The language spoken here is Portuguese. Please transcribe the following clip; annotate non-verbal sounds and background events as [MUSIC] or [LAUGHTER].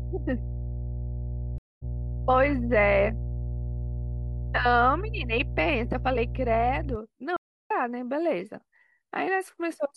[LAUGHS] Pois é. Não, menina, e pensa, eu falei, credo. Não, tá, né? Beleza. Aí nós começamos